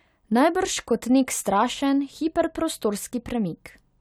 Najbrž kot nek strašen, hiperprostorski premik.